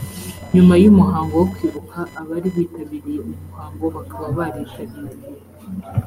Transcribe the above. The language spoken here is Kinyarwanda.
nyuma y umuhango wo kwibuka abari bitabiriye uwo muhango bakaba baritabiriye